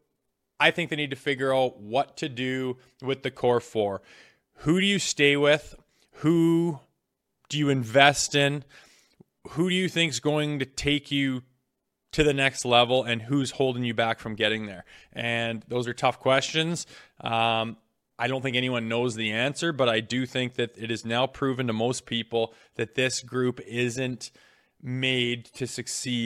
I think they need to figure out what to do with the core four. Who do you stay with? Who do you invest in? Who do you think is going to take you to the next level and who's holding you back from getting there? And those are tough questions. Um, I don't think anyone knows the answer, but I do think that it is now proven to most people that this group isn't made to succeed